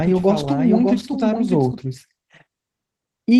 de falar e eu gosto muito de escutar os outros.